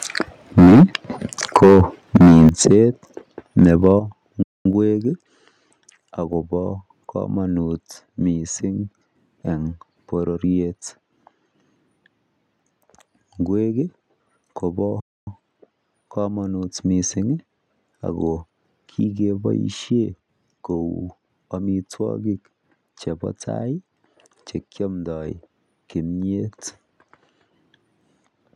ni ko minseet nebo ngweek iih agobo komonuut mising en bororyeet, ngweek iih kobo komonuut mising iih ago kigeboishen kouu amitwogik chebo tai iih chekyomndoo kimyeet,